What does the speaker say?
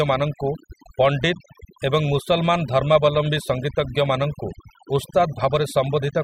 'ପଣ୍ଡିତ୍' ଏବଂ ମୁସଲମାନ ଧର୍ମାବଲମ୍ବୀ ସଂଗୀତଜ୍ଞମାନଙ୍କୁ 'ଉସ୍ତାଦ୍' ଭାବରେ ସମ୍ବୋଧିତ